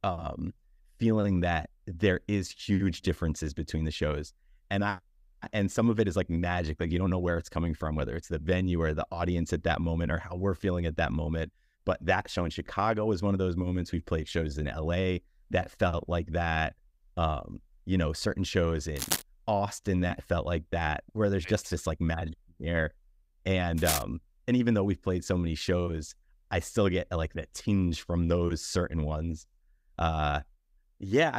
um, feeling that there is huge differences between the shows. And I and some of it is like magic. Like you don't know where it's coming from, whether it's the venue or the audience at that moment or how we're feeling at that moment. But that show in Chicago was one of those moments. We've played shows in LA that felt like that. Um, you know, certain shows in Austin that felt like that, where there's just this like magic there. And um, and even though we've played so many shows, I still get like that tinge from those certain ones. Uh, yeah, I